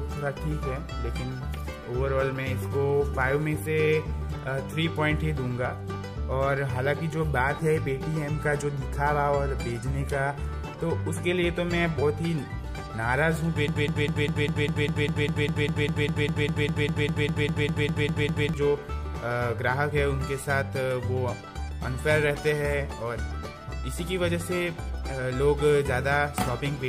थोड़ा ठीक है लेकिन ओवरऑल मैं इसको फाइव में से थ्री पॉइंट ही दूंगा और हालांकि जो बात है पेटीएम का जो दिखावा और भेजने का तो उसके लिए तो मैं बहुत ही नाराज़ हूँ पेटीएम जो ग्राहक है उनके साथ वो अनफेयर रहते हैं और इसी की वजह से लोग ज़्यादा शॉपिंग